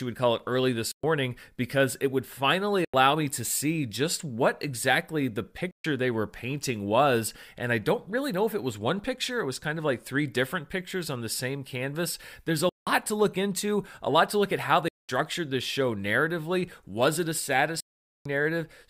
you would call it early this morning, because it would finally allow me to see just what exactly the picture they were painting was. And I don't really know if it was one picture, it was kind of like three different pictures on the same canvas. There's a lot to look into, a lot to look at how they structured this show narratively. Was it a satisfying narrative?